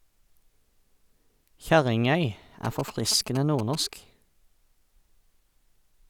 Kjerringøy er forfriskende nordnorsk!